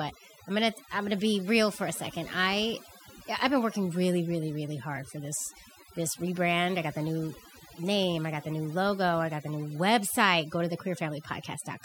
what. I'm going to I'm going to be real for a second. I I've been working really really really hard for this this rebrand. I got the new name. I got the new logo. I got the new website. Go to thequeerfamilypodcast.com.